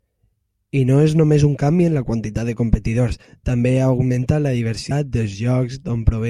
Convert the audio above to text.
I no és només un canvi en la quantitat de competidors, també ha augmentat la diversitat dels llocs d'on